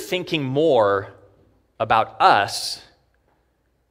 thinking more about us